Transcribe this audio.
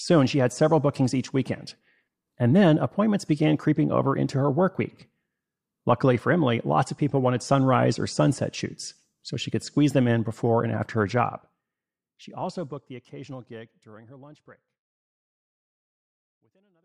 Soon, she had several bookings each weekend, and then appointments began creeping over into her work week. Luckily for Emily, lots of people wanted sunrise or sunset shoots, so she could squeeze them in before and after her job. She also booked the occasional gig during her lunch break. Within another